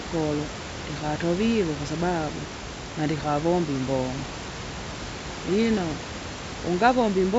ikolo, ndikatovirwe kwasababu, nandikavombe imbombo. Lino! ungavombe